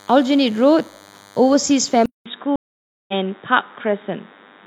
Aljunied Road Overseas Family School and Park Crescent